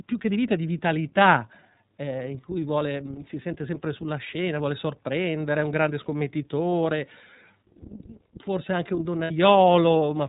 più che di vita, di vitalità. Eh, in cui vuole, si sente sempre sulla scena, vuole sorprendere, è un grande scommettitore, forse anche un donnaiolo, ma